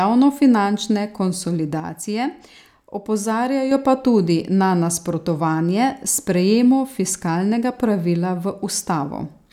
javnofinančne konsolidacije, opozarjajo pa tudi na nasprotovanje sprejemu fiskalnega pravila v ustavo.